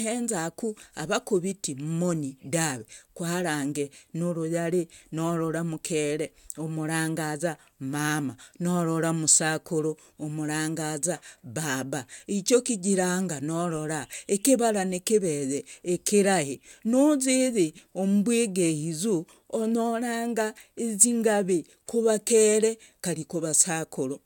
sikwahenzaku avakuviti mmoni dave kwarange nuruyari motors mkere. umrangaza mama norora. msakuru umrangaza baba icho kijiranga norora ikivara nakeveye ikirahi nuzyi mmbwegehizu onyoranga izingavi kuvareke kari kivasakuru.